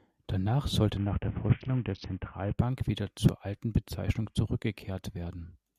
Danach sollte nach der Vorstellung der Zentralbank wieder zur alten Bezeichnung zurückgekehrt werden.